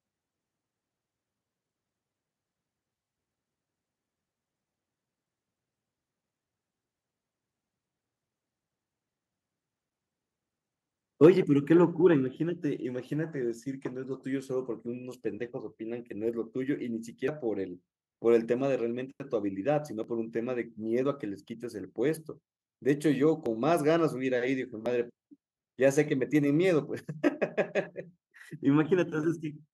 Oye, pero qué locura. Imagínate, imagínate decir que no es lo tuyo solo porque unos pendejos opinan que no es lo tuyo y ni siquiera por el, por el tema de realmente tu habilidad, sino por un tema de miedo a que les quites el puesto. De hecho, yo con más ganas hubiera ido, hijo de madre, Ya sé que me tienen miedo, pues. Imagínate, entonces que